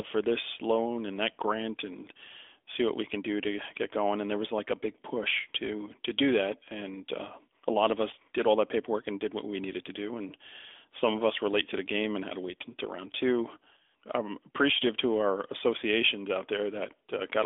for this loan and that grant and see what we can do to get going. And there was like a big push to, to do that. And uh, a lot of us did all that paperwork and did what we needed to do. And some of us were late to the game and had to wait until round two. I'm appreciative to our associations out there that uh, got